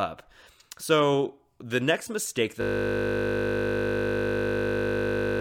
up. So, the next mistake that